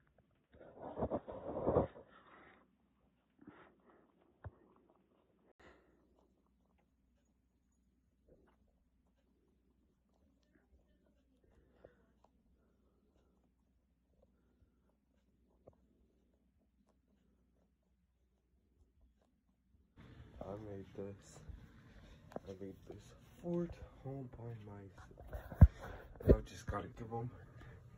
I made this. I made this fort home by myself. I just gotta give them